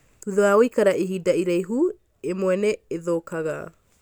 thutha wa gũikara ihinda iraihu imwe nĩ ithũkaga